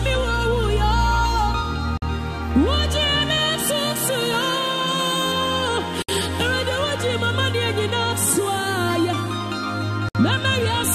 me wɔ wuyɛ wogye me susu yɛ ɛwɛde wogye mama nneɛ nyinaa so a yɛ mɛmɛ